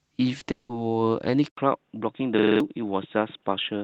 if there were any cloud blocking the view it was just partial